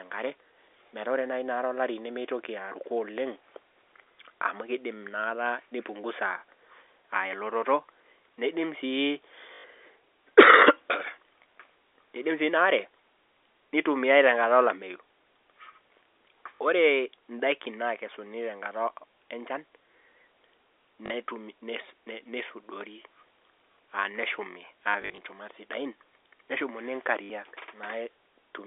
enkare amu kidim nipungusa elototo nidim si enaare nitumiae tenkata eunore neshumuni nkariak naitumia